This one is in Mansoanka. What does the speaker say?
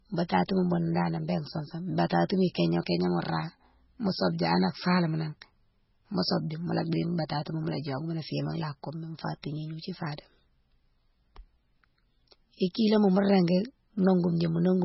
Batatima mounne dane bé sousoune, batatima ikégné kégné ra mo soube dji ala salama nan, mo soube dji mola déye batatima mola diongounan fima la kobe mi fa tigné gnodiou fa dokéni. Ikiloma mo régui nogoume dji, mo nougoume